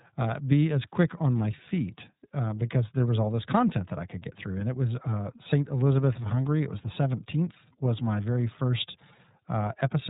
uh, be as quick on my feet uh, because there was all this content that I could get through, and it was uh, Saint Elizabeth of Hungary. It was the seventeenth was my very first uh, episode